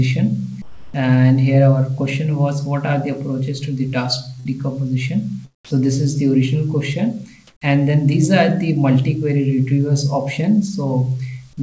and here our question was what are the approaches to the task decomposition so this is the original question and then these are the multi-query retrievers options so